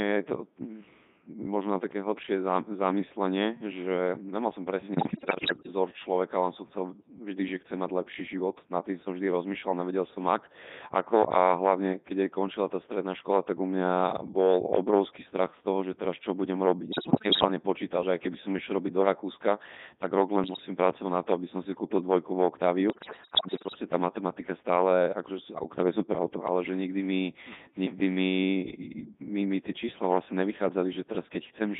E, to, možno na také hĺbšie zamyslenie, že nemal som presne nejaký teraz, že vzor človeka, len som chcel vždy, že chcem mať lepší život. Na tým som vždy rozmýšľal, nevedel som ak, ako a hlavne, keď aj končila tá stredná škola, tak u mňa bol obrovský strach z toho, že teraz čo budem robiť. Ja som si reálne počítal, že aj keby som išiel robiť do Rakúska, tak rok len musím pracovať na to, aby som si kúpil dvojkovú Octaviu a mne proste tá matematika stále, akože Octavia je super auto, ale že nikdy mi, nikdy mi, mi, mi tie čísla vlastne nevychádzali, že teraz keď chcem